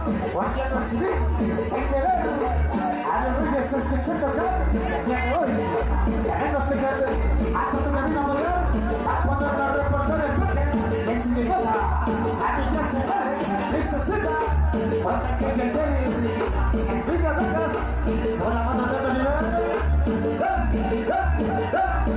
rất rất